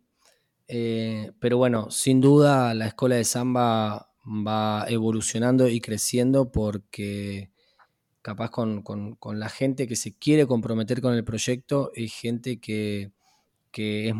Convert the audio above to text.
Eh, pero bueno, sin duda la escuela de samba va evolucionando y creciendo porque capaz con, la gente que se quiere comprometer con el proyecto y gente que, que es